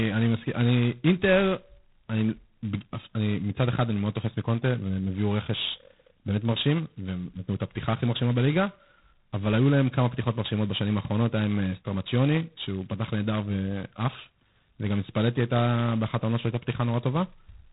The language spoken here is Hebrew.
אני מסכים, אני אינטר, אני, אני מצד אחד אני מאוד תופס מקונטה, והם הביאו רכש באמת מרשים, והם נתנו את הפתיחה הכי מרשימה בליגה, אבל היו להם כמה פתיחות מרשימות בשנים האחרונות, היה עם אה, סטרמצ'יוני, שהוא פתח נהדר ועף, וגם הספלטי הייתה, באחת העונות שלו הייתה פתיחה נורא טובה.